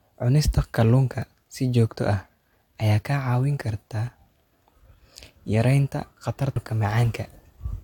Cunista kalluunka si joogto ah ayaa kaa caawin karta yaraynta khatarta cudurka macaanka.